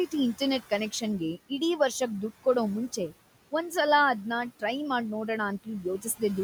ACT. Internet ಕನೆಕ್ಷನ್‌ಗೆ ಇಡೀ ವರ್ಷಕ್‌ ದುಡ್ಡ್‌ ಕೊಡೋ ಮುಂಚೆ ಒಂದ್ಸಲ ಅದ್ನ ಟ್ರೈ ಮಾಡ್‌ ನೋಡಣ ಅಂತ್ಲೂ ಯೋಚಿಸ್ದೇ